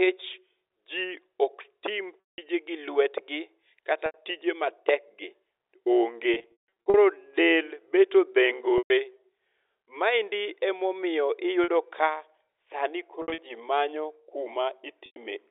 Nikech ji ok tim tije gi lwetgi kata tije matek gi onge. Koro del bet odhengore. Maendi emomiyo iyudo ka sani koro ji manyo kuma itime